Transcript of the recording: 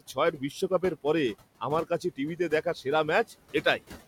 ছয়ের বিশ্বকাপের পরে আমার কাছে টিভিতে দেখা সেরা ম্যাচ এটাই।